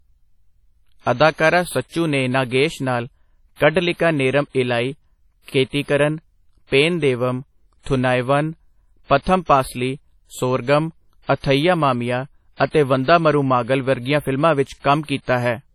ਅਦਾਕਾਰਾ ਸੱਚੂ ਨੇ ਨਾਗੇਸ਼ ਨਾਲ 'ਕੱਢਲਿਕਾ ਨੇਰਮ ਇਲਾਈ', 'ਕੇਤੀਕਰਨ', 'ਪੇਨ ਦੇਵਮ', 'ਥੁਨਾਇਵਨ', 'ਪਥਮ ਪਾਸਲੀ', 'ਸੋਰਗਮ', 'ਅਥਈਆ ਮਾਮੀਆ' ਅਤੇ 'ਵੰਧਾ ਮਰੂਮਾਗਲ' ਵਰਗੀਆਂ ਫਿਲਮਾਂ ਵਿੱਚ ਕੰਮ ਕੀਤਾ ਹੈ।